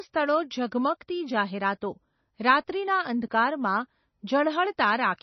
સ્થળો ઝગમગતી જાહેરાતો, રાત્રિના અંધકારમાં ઝળહળતા